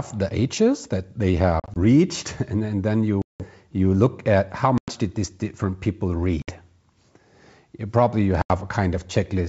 have the ages that they have reached, and, and then you you look at how much did these different people read. You probably you have a kind of checklist,